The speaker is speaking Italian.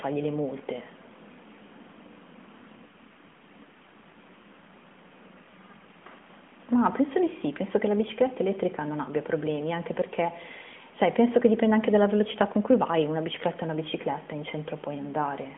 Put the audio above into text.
fargli le multe. Ma penso di sì, penso che la bicicletta elettrica non abbia problemi, anche perché, sai, penso che dipenda anche dalla velocità con cui vai, una bicicletta è una bicicletta, in centro puoi andare,